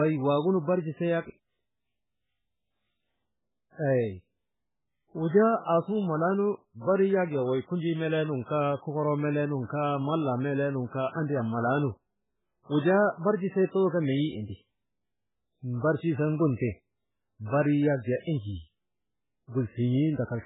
wey waagunu barjisee yak ey. Wujaa aasuŋun malaanu barii yak jaa wey kunjii melee nun kaa, kokoroo melee nun kaa, malaa melee nun kaa, andriyan malaanu wujaa barjisee too kaa meyii indi, barjisee ŋun tiŋ barii yak jaa enjii gulsin̰ii ndakal